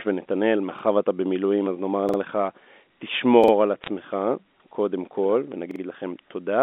ונתנאל, מאחר ואתה במילואים, אז נאמר לך, תשמור על עצמך, קודם כל, ונגיד לכם תודה,